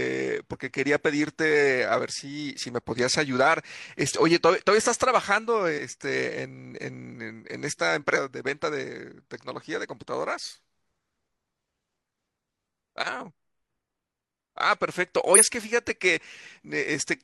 porque quería pedirte a ver si, si me podías ayudar. Este, oye, ¿todavía, todavía estás trabajando, eh, este, en, en, en en esta empresa de venta de tecnología de computadoras? Ah, Ah, perfecto. Oye, es que fíjate que ne- este